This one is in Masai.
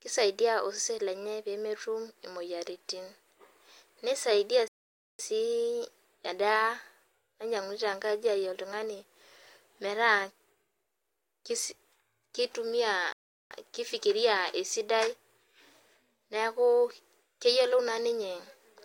osesen lenye pee metum emoyiaritin nisaidia endaa nainyianguane tenkanji ai metaa mifikiria esidai neeku keyiolou naa ninye